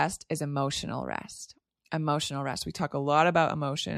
rest is emotional rest. Emotional rest. We talk a lot about emotions